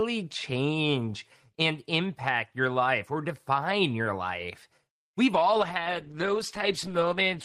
really change and impact your life or define your life. We've all had those types of moments